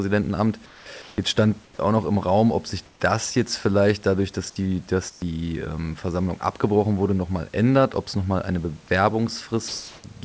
Präsidentenamt. Jetzt stand auch noch im Raum, ob sich das jetzt vielleicht dadurch, dass die, dass die ähm, Versammlung abgebrochen wurde, nochmal ändert, ob es nochmal eine Bewerbungsfrist